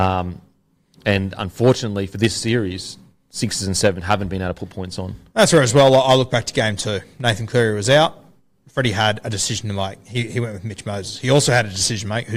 Um, and unfortunately for this series, sixes and seven haven't been able to put points on. That's right as well. I look back to game two. Nathan Cleary was out. Freddie had a decision to make. He, he went with Mitch Moses. He also had a decision to make. Who's